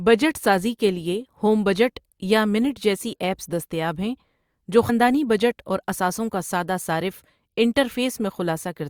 budget سازی کے لیے، ہوم بجٹ یا مِنٹ جیسی ایپس دستیاب ہیں، جو خاندانی بجٹ اور اثاثوں کا سادہ صارف انٹرفیس میں خلاصہ